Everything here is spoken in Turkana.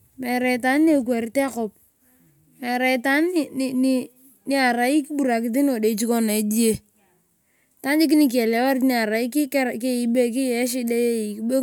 meere itaan niekwerit akop meere itaan niarai kiburakis tani odiochichi kona ejie. Itaan jiik nielewani niarai kerai keyei echida eyei kibokinos